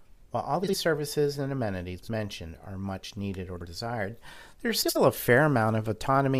While all these services and amenities mentioned are much needed or desired, there's still a fair amount of autonomy